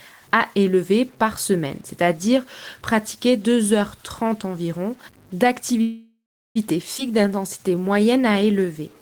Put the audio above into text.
à élevée par semaine, c'est-à-dire pratiquer 2h30 environ d'activité physique d'intensité moyenne à élevée.